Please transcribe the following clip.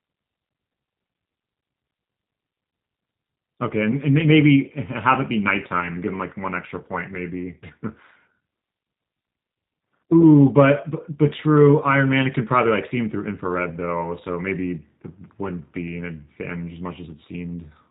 Okay, and, and may- maybe have it be nighttime, give him like one extra point, maybe. Ooh, but, but but true, Iron Man could probably like see him through infrared though, so maybe it wouldn't be an advantage as much as it seemed.